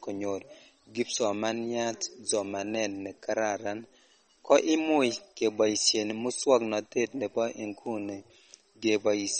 konyo kipsomaniat somanet nekararan koimuche kebaishen muswaknatet nebo inguni kebaishen